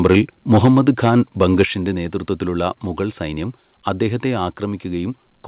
മുഹമ്മദ് ഖാൻ ബംഗഷിന്റെ നേതൃത്വത്തിലുള്ള മുഗൾ സൈന്യം അദ്ദേഹത്തെ ആക്രമിക്കുകയും